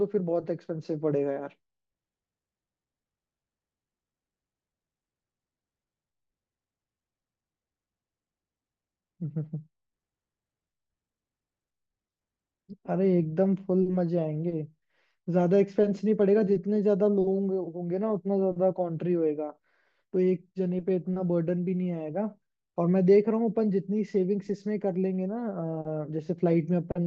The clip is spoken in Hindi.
तो फिर बहुत एक्सपेंसिव पड़ेगा यार अरे एकदम फुल मजे आएंगे ज्यादा एक्सपेंस नहीं पड़ेगा जितने ज्यादा लोग होंगे होंगे ना उतना ज्यादा कंट्री होएगा तो एक जने पे इतना बर्डन भी नहीं आएगा और मैं देख रहा हूँ अपन जितनी सेविंग्स इसमें कर लेंगे ना अ, जैसे फ्लाइट में अपन